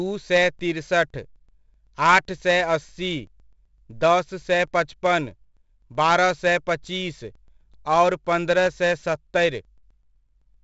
सए तिरसठ, आठ सए अस्सी, दस सए पचपन, बारह सए पच्चीस, आओर पन्द्रह सए सत्तरि।